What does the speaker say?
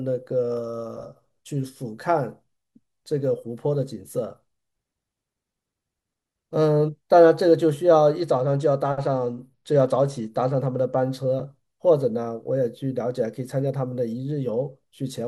那个去俯瞰这个湖泊的景色。嗯，当然这个就需要一早上就要搭上，就要早起搭上他们的班车，或者呢，我也去了解，可以参加他们的一日游去前